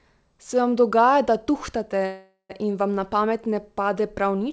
Se vam dogaja, da tuhtate in vam na pamet ne pade prav nič?